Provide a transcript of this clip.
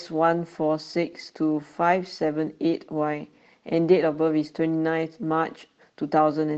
one four six two five seven eight Y and date of birth is twenty ninth March two thousand